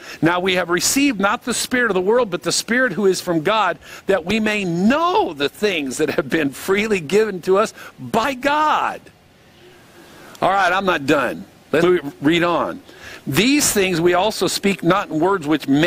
Now we have received not the Spirit of the world, but the Spirit who is from God, that we may know the things that have been freely given to us by God. All right, I'm not done. Let's read on. These things we also speak not in words which